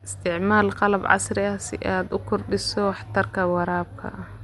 Isticmaal qalab casri ah si aad u kordhiso waxtarka waraabka.